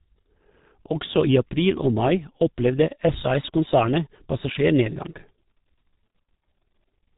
Også i april og mai opplevde SAS-konsernet passasjernedgang.